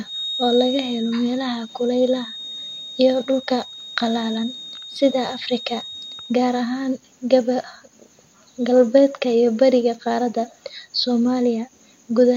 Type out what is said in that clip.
ah oo laga helo meelaha kulaylaha iyo dhulka qallalan sida Afrika, gaar ahaan galbeedka iyo bariga qaaradda. Soomaaliya